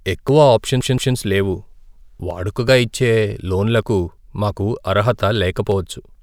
ఎక్కువ ఆప్షన్స్ లేవు! వాడుకగా ఇచ్చే లోన్లకు మాకు అర్హత లేకపోవచ్చు.